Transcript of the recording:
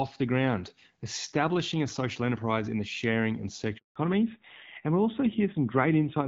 off the ground, establishing a social enterprise in the sharing and circular economies, and we'll also hear some great insights